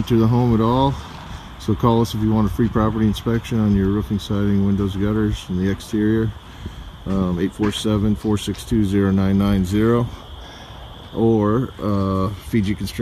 enter the home at all. So call us if you want a free property inspection on your roofing, siding, windows, gutters, and the exterior. 847-462-0990 um, or uh,